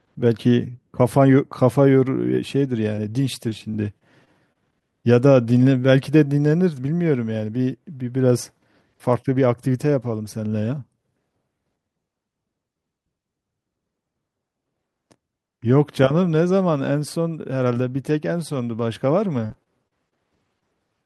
Belki kafan yo- kafa yor şeydir yani dinçtir şimdi. Ya da dinle belki de dinlenir bilmiyorum yani. Bir, bir biraz farklı bir aktivite yapalım seninle ya. Yok canım ne zaman en son herhalde bir tek en sondu başka var mı?